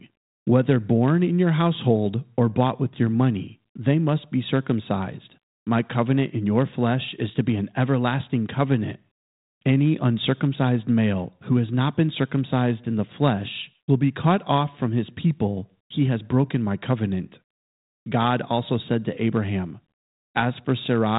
Whether born in your household or bought with your money, they must be circumcised. My covenant in your flesh is to be an everlasting covenant. Any uncircumcised male who has not been circumcised in the flesh will be cut off from his people. He has broken my covenant. God also said to Abraham, As for Sarai,